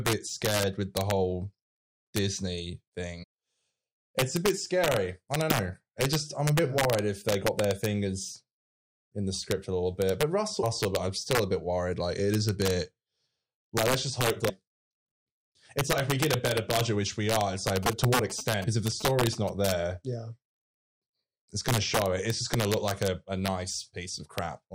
bit scared with the whole Disney thing. It's a bit scary. I don't know. It just I'm a bit worried if they got their fingers in the script a little bit. But Russell Russell, but I'm still a bit worried. Like it is a bit like let's just hope like it's like if we get a better budget, which we are, it's like, but to what extent? Because if the story's not there, yeah, it's going to show it. It's just going to look like a, a nice piece of crap